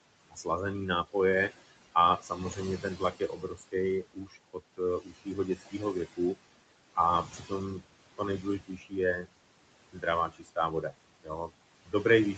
a slazený nápoje a samozřejmě ten tlak je obrovský už od eh, útlýho dětského věku a přitom to nejdůležitější je zdravá čistá voda. Jo? Dobrý výživový